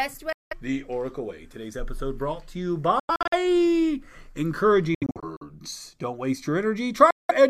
best way, the Oracle way. Today's episode brought to you by encouraging words. Don't waste your energy trying